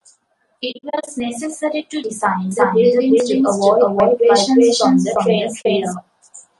It was necessary to design the buildings to avoid vibrations from the trains below.